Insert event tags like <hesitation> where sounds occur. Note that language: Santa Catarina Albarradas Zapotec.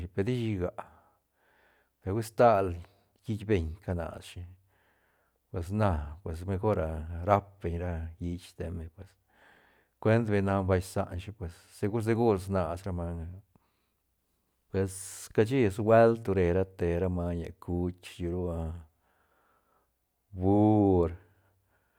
shi tishi iga pe hui stal hiit beñ canas shi pues na pues mejor <hesitation> rap beñ ra hiit steiñ beñ pues scuent beñ nac bal isanshi pues segur- segur snas ra manga pes cashi suelt bre rate mañe cuch chic ru <hesitation> bur